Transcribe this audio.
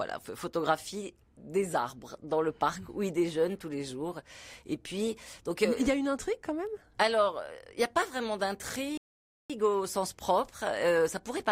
voilà, photographie des arbres dans le parc où il déjeune tous les jours. Et puis, donc euh, il y a une intrigue quand même. Alors, il n'y a pas vraiment d'intrigue au sens propre. Euh, ça pourrait